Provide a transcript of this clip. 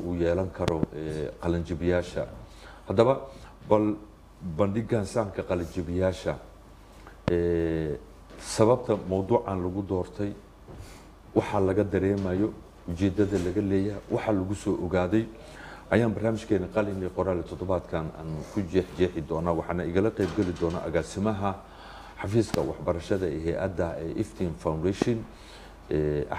uu yeelan karo qalinjibiyaasha haddaba bal bandhigan saanka qalajibiyaasha sababta mowduucan lagu doortay waxaa laga dareemayo ujeedada laga leeyahay waxaa lagu soo ogaaday ayaan barnaamijkeena qalin iyo qoraale toddobaadkan aan ku jeexjeexi doonaa waxaana igala qaybgeli doonaa agaasimaha xafiiska waxbarashada ee hay-adda ee iftin foundation